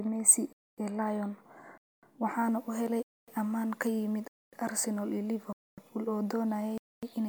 'Messi ee Lyon,' waxaana uu helay ammaan ka yimid Arsenal iyo Liverpool oo doonayay inay